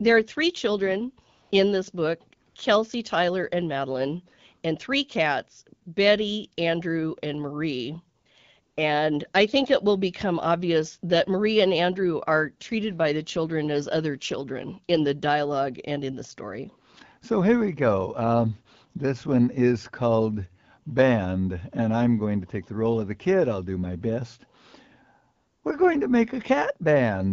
there are three children in this book, Kelsey, Tyler and Madeline, and three cats, Betty, Andrew and Marie. And I think it will become obvious that Marie and Andrew are treated by the children as other children in the dialogue and in the story. So here we go. Um, this one is called Band, and I'm going to take the role of the kid. I'll do my best. We're going to make a cat band.